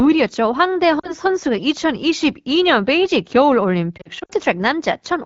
9일이었죠. 황대헌 선수가 2022년 베이직 겨울 올림픽 쇼트트랙 남자